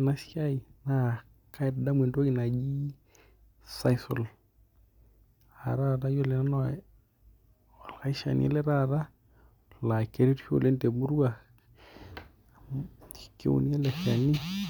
ena siai naa,,Katadamu entoki naji sisal amuu ore nayiolo naishani ele naa keretisho oleng' temurua keuni ele shani